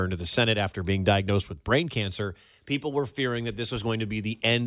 to the Senate after being diagnosed with brain cancer, people were fearing that this was going to be the end